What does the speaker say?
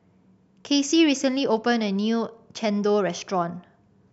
Kacie recently opened a new chendol restaurant